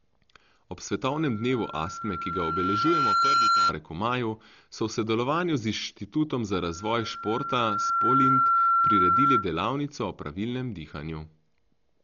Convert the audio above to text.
Ob svetovnem dnevu astme, ki ga obeležujemo prvi torek v maju, so v sodelovanju z Inštitutom za razvoj športa Spolint priredili delavnico o pravilnem dihanju.